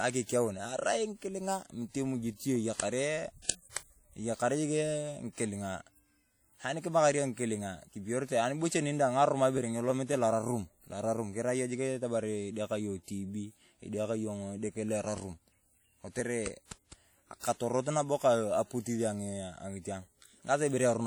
arai mg’ikiling’a, mitii imujin yong iyakarii jikii ng’ikiling’a. Ani kimakar yong ng’ikiling’a, kipiyorete, ani bocha ng’arumaa ibere ng’ini elomete lo rarum. Kiraa yong jik atamar idekakin yong tibii, todekakin yong edeke lo erratum. Kotere akatorot nabo ka apotis nabo ang’iting, saasaa ibere erono